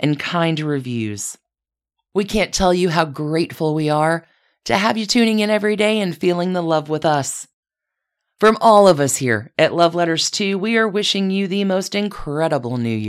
and kind reviews. We can't tell you how grateful we are to have you tuning in every day and feeling the love with us. From all of us here at Love Letters to, we are wishing you the most incredible new